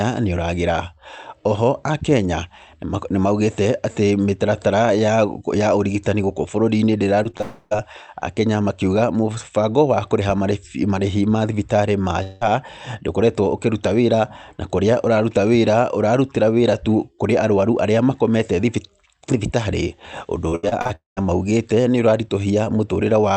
nĩ ũragĩra. Oho akenya nĩ maũgĩte atĩ mĩtaratara ya ũrĩgĩtani gũkũ bũrũri-inĩ ndĩraruta wĩra. Akenya makĩũga mũbango wa kũrĩha marĩhi ma thibitarĩ ma SHA ndũkoretwo ũkĩruta wĩra, na kũrĩa ũrarũta wĩra, ũrarutĩra wĩra tu kũrĩ arwaru arĩa makomete thibitarĩ. Ũndũ ũrĩa akenya maũgĩte nĩ ũrarĩtũhia mũtũrĩre